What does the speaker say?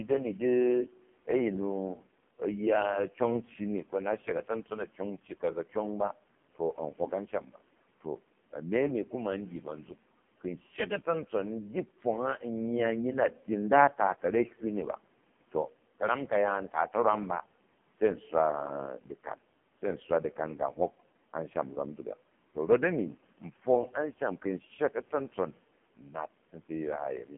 dani di a̱yin nu, a̱ yya, a̱ tyong cyi nin ko a̱ na shyek a̱tantson a tyong cyi, ku a̱ za̱ tyong ba to a̱n hok a̱nsham ba. To a̱ni a̱ni ku ma n dyi ba nzuk ko u shyek a̱tantson n byyi pfong a n yya nyyi na iyyi n da ta ka̱ ra̱ hywu ni ba to ka̱ram ka̱yaam ku̱ a ta̱rwan ba se n sswa dikam se n sswa dikan n ga hok ansham rwam nzak a. To rot-a̱ni, npfong anshan ku u shyek a̱ta̱ntson n nat n si ra uyemi.